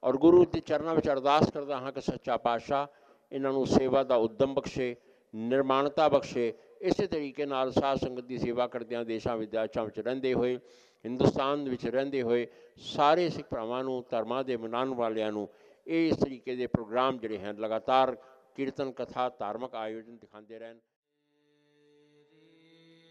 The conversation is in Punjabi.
ਔਰ ਗੁਰੂ ਦੇ ਚਰਨਾਂ ਵਿੱਚ ਅਰਦਾਸ ਕਰਦਾ ਹਾਂ ਕਿ ਸੱਚਾ ਪਾਸ਼ਾ ਇਹਨਾਂ ਨੂੰ ਸੇਵਾ ਦਾ ਉਦਮ ਬਖਸ਼ੇ ਨਿਰਮਾਣਤਾ ਬਖਸ਼ੇ ਇਸੇ ਤਰੀਕੇ ਨਾਲ ਸਾਧ ਸੰਗਤ ਦੀ ਸੇਵਾ ਕਰਦਿਆਂ ਦੇਸ਼ਾਂ ਵਿਦਿਆਚਾਂ ਵਿੱਚ ਰਹਿੰਦੇ ਹੋਏ ਹਿੰਦੁਸਤਾਨ ਵਿੱਚ ਰਹਿੰਦੇ ਹੋਏ ਸਾਰੇ ਸਿੱਖ ਭਰਾਵਾਂ ਨੂੰ ਧਰਮਾਂ ਦੇ ਮਨਾਉਣ ਵਾਲਿਆਂ ਨੂੰ ਇਸ ਤਰੀਕੇ ਦੇ ਪ੍ਰੋਗਰਾਮ ਜਿਹੜੇ ਹਨ ਲਗਾਤਾਰ ਕੀਰਤਨ ਕਥਾ ਧਾਰਮਿਕ ਆਯੋਜਨ ਦਿਖਾਉਂਦੇ ਰਹਿਣ